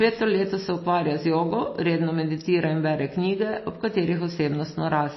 peto leto se ukvarja z jogo, redno meditira in bere knjige, ob katerih osebnostno